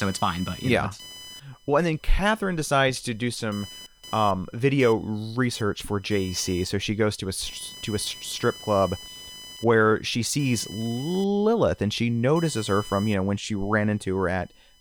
so it's fine. But yeah. Know, well, and then Catherine decides to do some um, video research for JC. So she goes to a to a strip club where she sees Lilith and she notices her from you know when she ran into her at